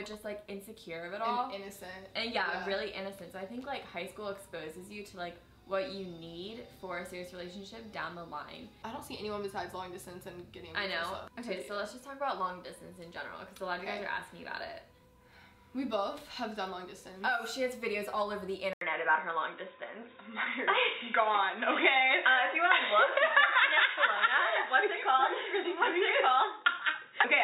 just like insecure of it all. And innocent. And yeah, yeah, really innocent. So I think like high school exposes you to like what you need for a serious relationship down the line. I don't see anyone besides long distance and getting. I know. Okay, so let's just talk about long distance in general because a lot of okay. you guys are asking about it. We both have done long distance. Oh, she has videos all over the internet about her long distance. mine gone, okay? Uh, if you want to look, Barcelona. What's it called? What's it called? Okay,